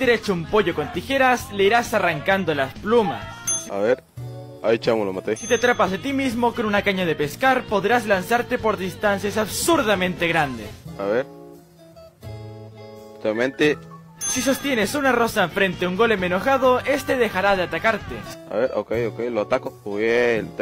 derecho a un pollo con tijeras, le irás arrancando las plumas. A ver, ahí chamo lo maté. Si te atrapas de ti mismo con una caña de pescar, podrás lanzarte por distancias absurdamente grandes. A ver. Totalmente. Si sostienes una rosa enfrente a un golem enojado, este dejará de atacarte. A ver, ok, ok, lo ataco. Uy,